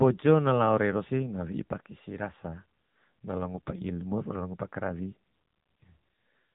mbojo na lao rerosi na wi'i pakisi rasa, na lao ngupa ilmu labo ngupa karawi,